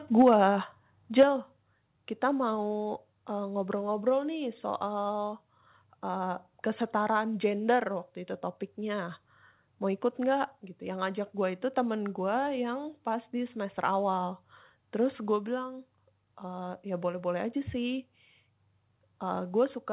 gue, Jel, kita mau eh, ngobrol-ngobrol uh, nih soal uh, kesetaraan gender waktu itu topiknya. Mau ikut nggak gitu? Yang ngajak gue itu temen gue yang pas di semester awal. Terus gue bilang, uh, ya boleh-boleh aja sih. Uh, gue suka,